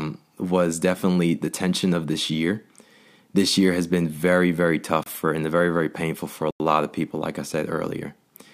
was definitely the tension of this year. This year has been very, very tough for and very, very painful for a lot of people, like I said earlier.